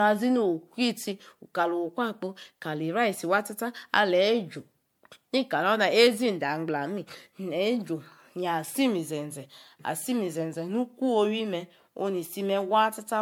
on nu. tsa tsa